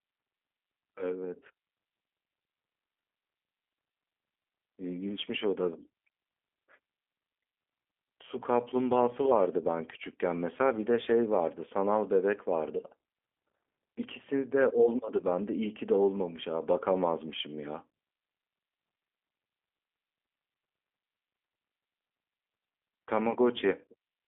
Evet. İlginçmiş o da. Su kaplumbağası vardı ben küçükken mesela. Bir de şey vardı. Sanal bebek vardı. İkisi de olmadı bende. İyi ki de olmamış ha. Bakamazmışım ya. Tamagotchi.